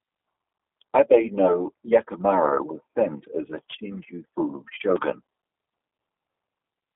Abe no Yakamaro was sent as Chinjufu Shogun.